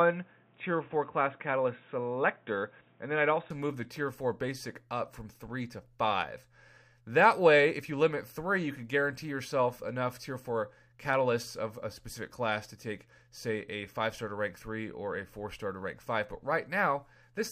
one Tier 4 Class Catalyst Selector, and then I'd also move the Tier 4 Basic up from 3 to 5. That way, if you limit 3, you could guarantee yourself enough Tier 4 catalysts of a specific class to take, say, a 5 star to rank 3 or a 4 star to rank 5. But right now, this